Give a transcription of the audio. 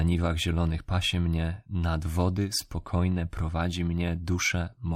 niwach zielonych pasie mnie, nad wody spokojne prowadzi mnie, duszę